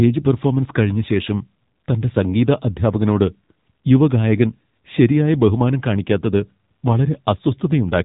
Stage performance കഴിഞ്ഞ ശേഷം തന്റെ സംഗീത അദ്ധ്യാപകനോട് യുവഗായകൻ ശരിയായ ബഹുമാനം കാണിക്കാത്തത് വളരെ അസ്വസ്ഥതയുണ്ടാക്കി.